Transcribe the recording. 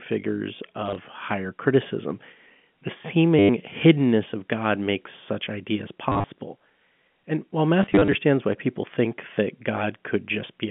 figures of higher criticism. The seeming hiddenness of God makes such ideas possible. And while Matthew understands why people think that God could just be